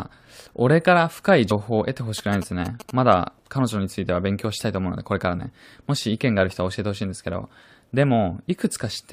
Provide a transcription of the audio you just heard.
俺から深い情報を得てほしくないんですね。まだ彼女については勉強したいと思うので、これからね。もし意見がある人は教えてほしいんですけど。でも、いくつか知って